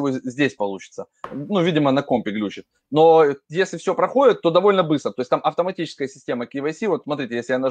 здесь получится. Ну, видимо, на компе глючит. Но э, если все проходит, то довольно быстро. То есть там автоматическая система KYC. Вот смотрите, если я